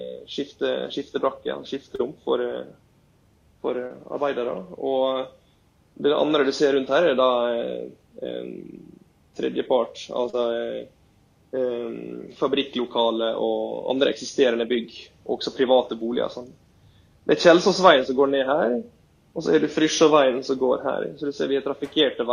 skifte, skiftebrakke, skiftelom for, for, arbeidere. Og det andre du ser rundt her, er da tredjepart, altså eh, eh fabrikklokaler og andre eksisterende bygg, også private boliger. Sånn. Det er Kjelsåsveien som går ned her, og så er det Frysjåveien som går her. Så du ser vi har trafikkerte